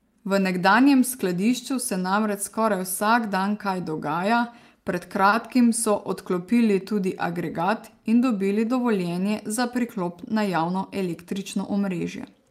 V nekdanjem skladišču se namreč skoraj vsak dan kaj dogaja, pred kratkim so odklopili tudi agregat in dobili dovoljenje za priklop na javno električno omrežje.